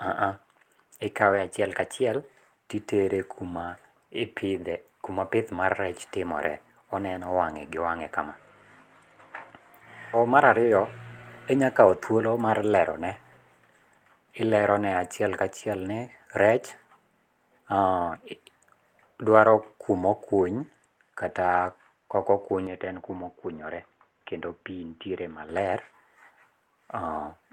aa, ikawe achiel kachiel titere kuma kuma ipithe kuma pith mar rech timore, oneno wang'e gi wang'e kama, kendo mar ariyo inyalo kawo thuolo mar lerone, ilerone achiel kachiel ni rech dwaro kuma okuny kata ka okokunye to en kuma okunyore kendo pi nitiere maler